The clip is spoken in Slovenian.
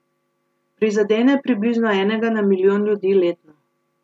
Prizadene približno enega na milijon ljudi letno.